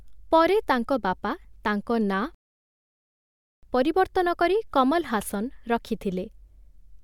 ପରେ ତାଙ୍କ ବାପା ତାଙ୍କ ନାଁ ପରିବର୍ତ୍ତନ କରି କମଲ ହାସନ୍‌ ରଖିଥିଲେ ।